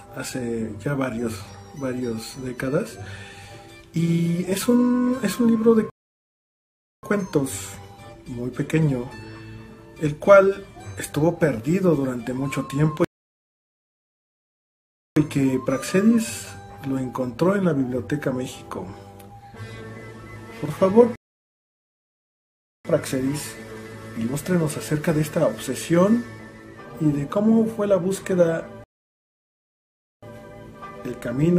hace ya varias varios décadas y es un, es un libro de cuentos muy pequeño, el cual estuvo perdido durante mucho tiempo y que Praxedis lo encontró en la Biblioteca México. Por favor, Praxedis, ilústrenos acerca de esta obsesión y de cómo fue la búsqueda, el camino